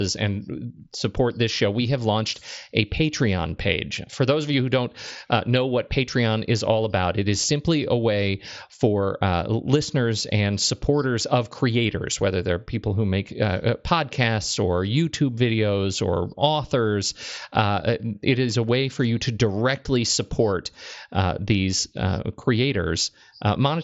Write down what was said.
and support this show, we have launched a Patreon page. For those of you who don't uh, know what Patreon is all about, it is simply a way for uh, listeners and supporters of creators, whether they're people who make uh, uh podcasts or YouTube videos or authors, uh, it is a way for you to directly support uh, these these uh, creators uh,